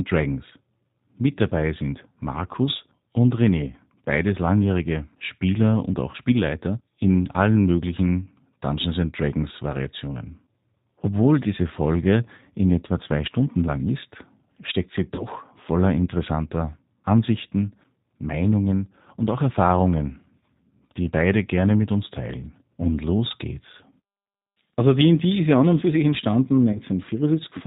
Dragons. Mit dabei sind Markus und René, beides langjährige Spieler und auch Spielleiter in allen möglichen Dungeons and Dragons Variationen. Obwohl diese Folge in etwa zwei Stunden lang ist, steckt sie doch voller interessanter Ansichten, Meinungen und auch Erfahrungen, die beide gerne mit uns teilen. Und los geht's. Also D&D ist ja an und für sich entstanden 1974